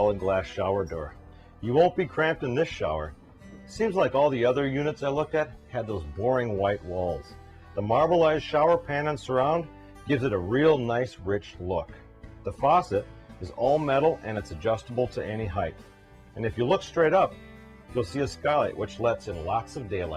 glass shower door. You won't be cramped in this shower. Seems like all the other units I looked at had those boring white walls. The marbleized shower pan and surround gives it a real nice rich look. The faucet is all metal and it's adjustable to any height. And if you look straight up, you'll see a skylight which lets in lots of daylight.